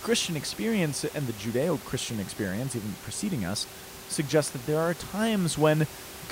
Christian experience and the Judeo Christian experience, even preceding us, suggests that there are times when